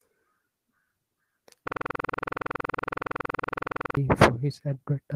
for his advertising